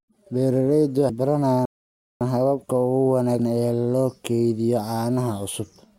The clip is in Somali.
Beeraleydu baranayaan hababka ugu wanaagsan ee loo kaydiyo caanaha cusub.